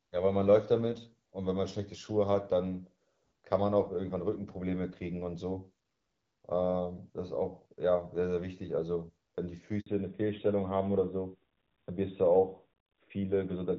Ja, weil man läuft damit und wenn man schlechte Schuhe hat, dann kann man auch irgendwann Rückenprobleme kriegen und so. Ähm, das ist auch, ja, sehr, sehr wichtig. Also, wenn die Füße eine Fehlstellung haben oder so, dann wirst du auch viele gesundheitliche